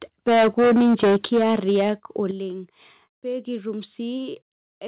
peaku ninche kiariak oleng , peekitum sii